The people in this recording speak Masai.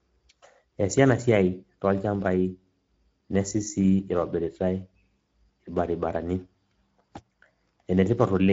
eesi ena siai toolchampai. neesi sii otobiritai ilbaribarani. elelk oleng